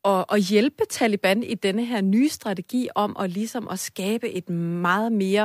at, at hjælpe Taliban i denne her nye strategi om at ligesom at skabe et meget mere,